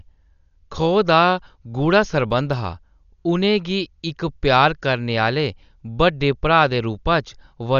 खो दा गूढ़ा सरबंध हा, उʼनें गी इक प्यार करने आह्‌‌‌ले बड्डे भ्राऽ दे रूपा च